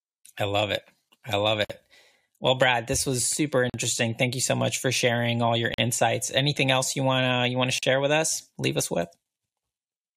I love it. I love it. Well, Brad, this was super interesting. Thank you so much for sharing all your insights. Anything else you wanna you wanna share with us? Leave us with?